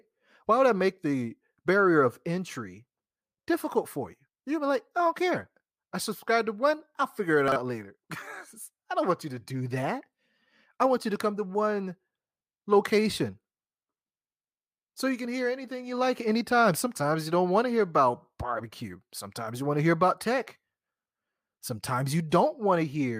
Why would I make the barrier of entry difficult for you. You'll be like, I don't care. I subscribe to one, I'll figure it out later. I don't want you to do that. I want you to come to one location so you can hear anything you like anytime. Sometimes you don't want to hear about barbecue. Sometimes you want to hear about tech. Sometimes you don't want to hear